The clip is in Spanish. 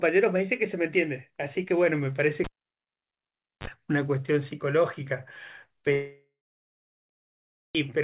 compañeros me dicen que se me entiende, así que bueno, me parece una cuestión psicológica, sí, pero